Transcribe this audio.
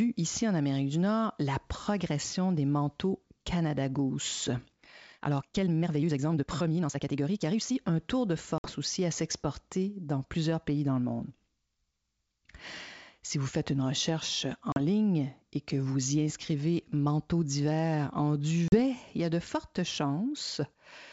ici en Amérique du Nord la progression des manteaux Canada Goose. Alors, quel merveilleux exemple de premier dans sa catégorie qui a réussi un tour de force aussi à s'exporter dans plusieurs pays dans le monde. Si vous faites une recherche en ligne et que vous y inscrivez manteau d'hiver en duvet, il y a de fortes chances